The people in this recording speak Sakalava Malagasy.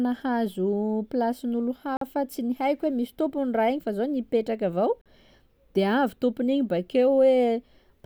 nahazo plasin'olo hafa tsy ny haiko hoe misy tompony raha igny fa zaho nipetraky avao de avy tompony igny bakeo oe